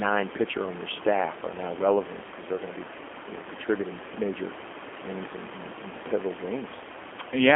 nine pitcher on your staff are now relevant because they're going to be, you know, contributing major innings in, in, in pivotal games. Yeah.